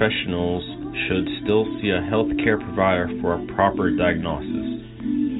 non-professionals should still see a health care provider for a proper diagnosis.